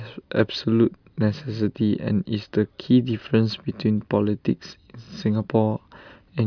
absolute necessity and is the key difference between politics in Singapore and